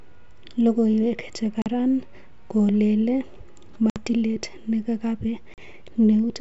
Logowek che karan kolele ma tilet negenape neut